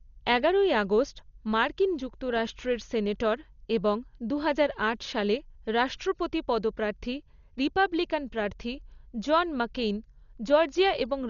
এগারোই আগস্ট মার্কিন যুক্তরাষ্ট্রের সেনেটর এবং দুহাজার আট সালে রাষ্ট্রপতি পদপ্রার্থী রিপাবলিকান প্রার্থী জন ম্যাককেইন জর্জিয়া এবং